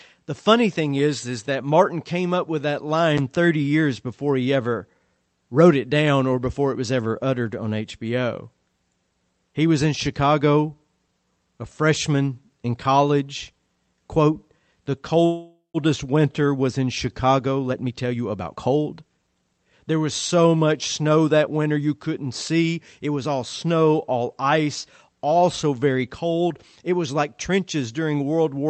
The funny thing is, is that Martin came up with that line 30 years before he ever wrote it down or before it was ever uttered on HBO. He was in Chicago, a freshman in college. Quote, the coldest winter was in Chicago, let me tell you about cold. There was so much snow that winter you couldn't see. It was all snow, all ice, also very cold. It was like trenches during World War